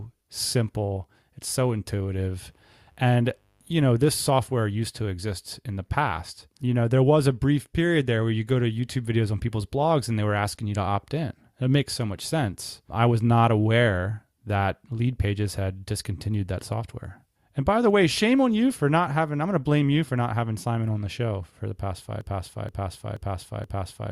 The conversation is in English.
simple, it's so intuitive. And you know, this software used to exist in the past. You know, there was a brief period there where you go to YouTube videos on people's blogs and they were asking you to opt in. It makes so much sense. I was not aware that lead pages had discontinued that software. And by the way, shame on you for not having. I'm going to blame you for not having Simon on the show for the past five I've